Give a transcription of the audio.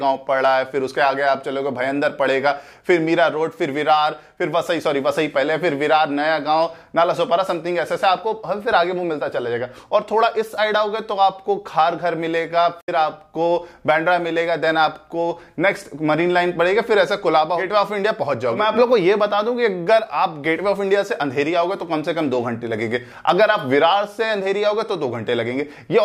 पड़ रहा है फिर उसके आगे आप चलोगे भयंदर पड़ेगा फिर मीरा रोड फिर विरार फिर वसई सॉरी वसई पहले फिर विरार नया गांव नाला सोपारा समथिंग ऐसे ऐसे आपको हम फिर आगे मुंह मिलता चला जाएगा और थोड़ा इस साइड आओगे तो आपको खार घर मिलेगा फिर आपको बैंड्रा मिलेगा देन आपको नेक्स्ट मरीन लाइन पड़ेगा फिर ऐसा कोलाबा गेटवे ऑफ इंडिया पहुंच जाओगे मैं आप लोग को ये बता दूं कि अगर आप गेटवे ऑफ इंडिया से अंधेरी आओगे तो कम से कम दो घंटे लगेंगे अगर आप विरार से अंधेरी आओगे तो दो घंटे लगेंगे ये